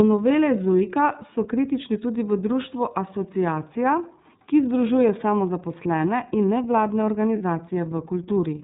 novele Zujika so kritični tudi v društvu Asociacija, ki združuje samozaposlene in nevladne organizacije v kulturi.